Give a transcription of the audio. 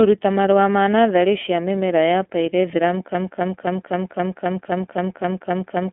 Kũruta marũa ma natharĩ cia mĩmera ya pyrethrum